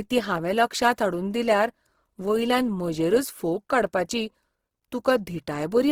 ती हांवें लक्षांत हाडून दिल्यार वयल्यान म्हजेरच फोग काडपाची तुकां धीटाय बरी